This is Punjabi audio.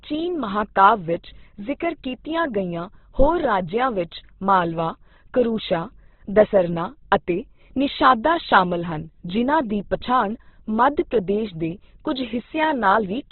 ਪ੍ਰਾਚੀਨ ਮਹਾਂਕਾਵਿ ਵਿੱਚ ਜ਼ਿਕਰ ਕੀਤੀਆਂ ਗਈਆਂ ਹੋਰ ਰਾਜਿਆਂ ਵਿੱਚ ਮਾਲਵਾ, ਕਰੁਸ਼ਾ, ਦਸਰਨਾ ਅਤੇ ਨਿਸ਼ਾਦਾ ਸ਼ਾਮਲ ਹਨ ਜਿਨ੍ਹਾਂ ਦੀ ਪਛਾਣ ਮੱਧ ਪ੍ਰਦੇਸ਼ ਦੇ ਕੁੱਝ ਹਿੱਸਿਆਂ ਨਾਲ ਵੀ